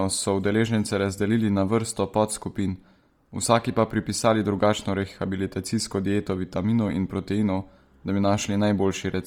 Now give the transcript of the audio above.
so udeležence razdelili na vrsto podskupin, vsaki pa pripisali drugačno rehabilitacijsko dieto vitaminov in proteinov, da bi našli najboljši